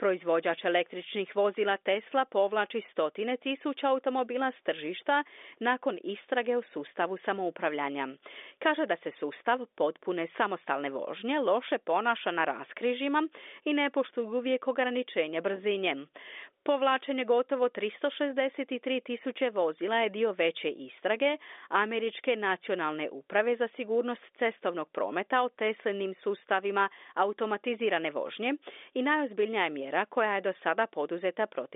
Proizvođač električnih vozila Tesla povlači stotine tisuća automobila s tržišta nakon istrage u sustavu samoupravljanja. Kaže da se sustav potpune samostalne vožnje loše ponaša na raskrižima i ne poštuju uvijek ograničenje brzinje. Povlačenje gotovo 363 tisuće vozila je dio veće istrage Američke nacionalne uprave za sigurnost cestovnog prometa o teslenim sustavima automatizirane vožnje i najozbiljnija je mjera koja je do sada poduzeta protiv